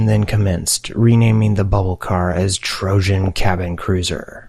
then commenced, renaming the bubble car as "Trojan Cabin Cruiser".